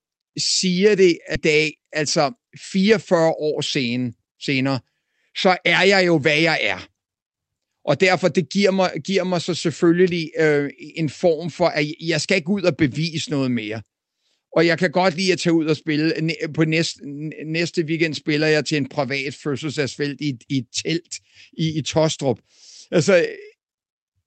siger det, dag, altså 44 år senere, så er jeg jo, hvad jeg er. Og derfor, det giver mig, giver mig så selvfølgelig øh, en form for, at jeg skal ikke ud og bevise noget mere. Og jeg kan godt lide at tage ud og spille. På næste, næste weekend spiller jeg til en privat fødselsdagsfelt i, i et telt i, i Tostrup. Altså,